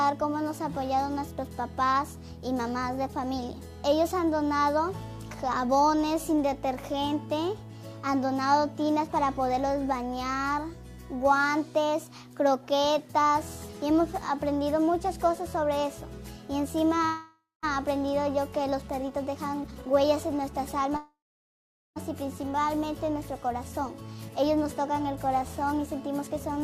cómo nos han apoyado nuestros papás y mamás de familia. Ellos han donado jabones sin detergente, han donado tinas para poderlos bañar, guantes, croquetas y hemos aprendido muchas cosas sobre eso. Y encima he aprendido yo que los perritos dejan huellas en nuestras almas y principalmente en nuestro corazón. Ellos nos tocan el corazón y sentimos que son